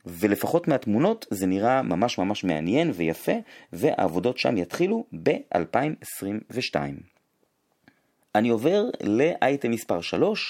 ולפחות מהתמונות זה נראה ממש ממש מעניין ויפה, והעבודות שם יתחילו ב-2022. אני עובר לאייטם מספר 3,